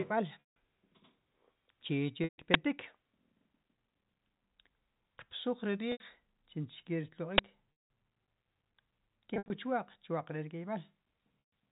pk'eyb'al che chi kpetik qb'us rerij chinchike ri xloq'ik' kepu chiwaq chiwaq re ri k'eyb'al